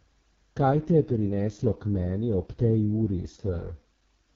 Kaj te je prineslo k meni ob tej uri, ser?